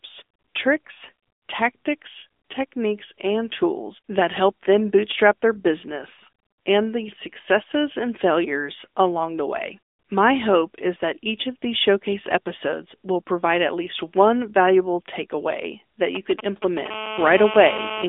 tricks, tactics, techniques, and tools that help them bootstrap their business and the successes and failures along the way. My hope is that each of these showcase episodes will provide at least one valuable takeaway that you can implement right away in